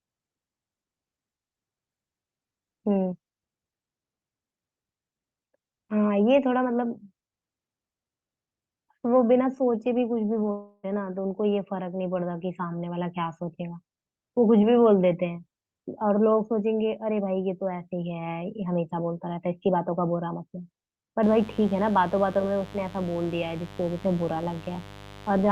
हम्म हाँ ये थोड़ा मतलब वो बिना सोचे भी कुछ भी बोल हैं ना तो उनको ये फर्क नहीं पड़ता कि सामने वाला क्या सोचेगा वो कुछ भी बोल देते हैं और लोग सोचेंगे अरे भाई ये तो ऐसे ही है ये हमेशा बोलता रहता है इसकी बातों का बुरा मतलब पर भाई ठीक है ना बातों बातों में उसने ऐसा बोल दिया है जिसकी वजह से बुरा लग गया है और जहां तक